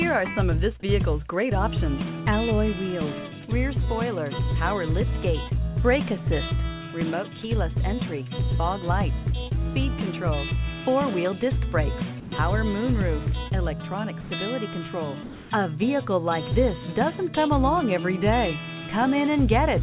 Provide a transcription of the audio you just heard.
Here are some of this vehicle's great options. Alloy wheels, rear spoiler, power lift gate, brake assist, remote keyless entry, fog lights, speed control, four-wheel disc brakes, power moonroof, electronic stability control. A vehicle like this doesn't come along every day. Come in and get it